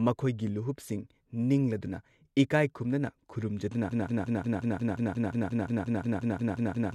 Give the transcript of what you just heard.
ꯃꯈꯣꯏꯒꯤ ꯂꯨꯍꯨꯞꯁꯤꯡ ꯅꯤꯡꯂꯗꯨꯅ ꯏꯀꯥꯏ ꯈꯨꯝꯅꯅ ꯈꯨꯔꯨꯝꯖꯗꯨꯅ